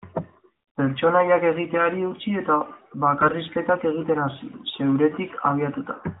Pertsonaiak egiteari utzi eta bakarrizketak egiten hasi, zeuretik abiatuta.